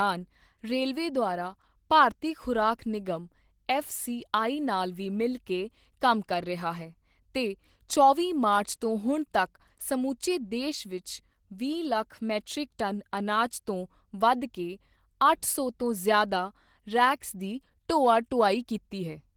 ਦੋਰਾਨ ਰੇਲਵੇ ਦੁਆਰਾ ਭਾਰਤੀ ਖੁਰਾਕ ਨਿਗਮ ਐੱਫ਼ਸੀਆਈ ਨਾਲ ਵੀ ਮਿਲ ਕੇ ਕੰਮ ਕਰ ਰਿਹਾ ਹੈ ਤੇ ਚੌਵੀ ਮਾਰਚ ਤੋਂ ਹੁਣ ਤੱਕ ਸਮੁੱਚੇ ਦੇਸ਼ ਵਿੱਚ ਵੀਹ ਲੱਖ ਮੀਟ੍ਰਿਕ ਟਨ ਅਨਾਜ ਤੋਂ ਵੱਧ ਦੇ ਅੱਠ ਸੌ ਤੋਂ ਜ਼ਿਆਦਾ ਰੇਕਸ ਦੀ ਢੋਆ ਢੁਆਈ ਕੀਤੀ ਹੈ।